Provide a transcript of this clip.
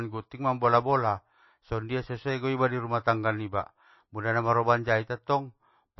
gutting, mambola bola, songondia so sego iba i rumah tangga niba, mula na maroban jait attong,